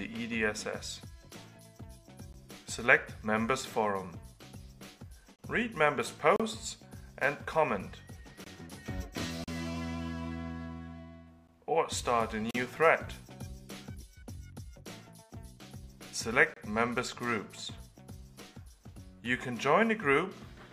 the EDSS select Members Forum. Read members' posts and comment. Or start a new thread. Select members' groups. You can join a group